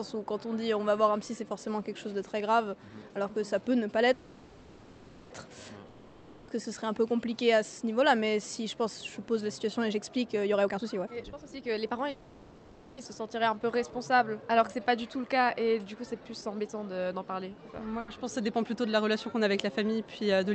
sens où quand on dit on va voir un psy, c'est forcément quelque chose de très grave, alors que ça peut ne pas l'être. que ce serait un peu compliqué à ce niveau-là, mais si je pense, je pose la situation et j'explique, il euh, n'y aurait aucun souci, ouais. je pense aussi que les parents, ils se sentiraient un peu responsables, alors que c'est pas du tout le cas, et du coup, c'est plus embêtant d'en parler. Moi, je pense que ça dépend plutôt de la relation qu'on a avec la famille, puis euh, de